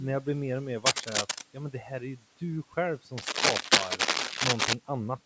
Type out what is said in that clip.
när jag blir mer och mer varse att ja men det här är ju du själv som skapar någonting annat